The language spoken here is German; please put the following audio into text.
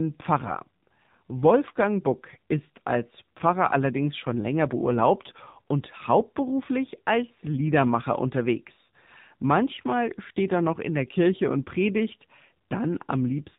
Pfarrer. Wolfgang Buck ist als Pfarrer allerdings schon länger beurlaubt und hauptberuflich als Liedermacher unterwegs. Manchmal steht er noch in der Kirche und predigt, dann am liebsten